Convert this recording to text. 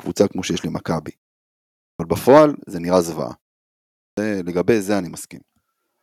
בקבוצה כמו שיש למכבי. אבל בפועל זה נראה זוועה. זה, לגבי זה אני מסכים.